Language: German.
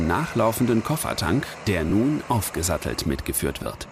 nachlaufenden Koffertank, der nun aufgesattelt mitgeführt wird.